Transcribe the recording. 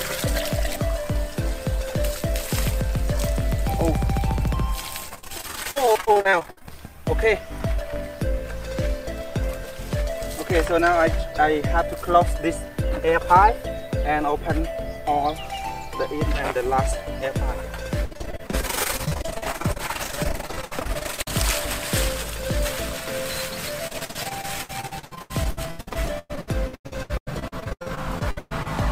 Oh, oh, pull now. Okay. Okay, so now I, I have to close this air pipe and open all the in and the last air pipe.